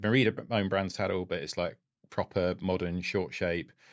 Merida own brand saddle, but it's like proper, modern, short shape,